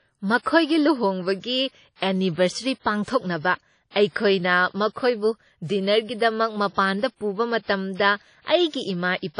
ꯃꯈꯣꯏꯒꯤ ꯂꯨꯍꯣꯡꯕꯒꯤ ꯑꯦꯟꯅꯤꯚꯔꯁꯔꯤ ꯄꯥꯡꯊꯣꯛꯅꯕ ꯑꯩꯈꯣꯏꯅ ꯃꯈꯣꯏꯕꯨ ꯗꯤꯟꯅꯔꯒꯤꯗꯃꯛ ꯃꯄꯥꯟꯗ ꯄꯨꯕ ꯃꯇꯝꯗ ꯑꯩꯒꯤ ꯏꯃꯥ ꯏꯄꯥ